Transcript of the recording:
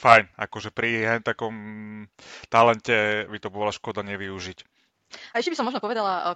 fajn. Akože pri takom talente by to bola škoda nevyužiť. A ešte by som možno povedala k